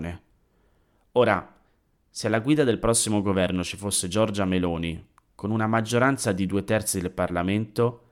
Ora, se alla guida del prossimo governo ci fosse Giorgia Meloni, con una maggioranza di due terzi del Parlamento,